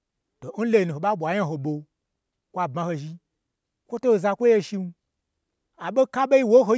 To n loi nu ho ɓa ɓwa nyaho ɓo, kwa bma ho zhni, kwo to ho zakwoi shi, a ɓo ka ɓei won hon